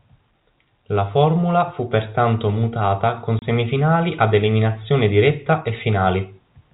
La formula fu pertanto mutata con semifinali ad eliminazione diretta e finali.